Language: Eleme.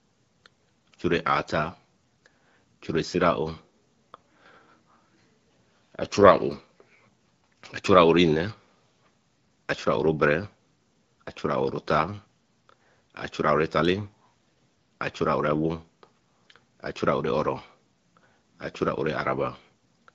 churee artor, churee siraou, achura aowe, achura orinee, achura orotale, achura ewo, achura ore oro, achura ore araba,